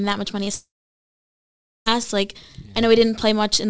that much money, past. Like, yeah. I know he didn't play much in